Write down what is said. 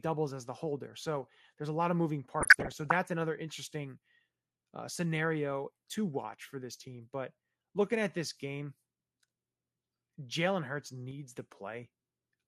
doubles as the holder so there's a lot of moving parts there so that's another interesting uh, scenario to watch for this team but looking at this game jalen hurts needs to play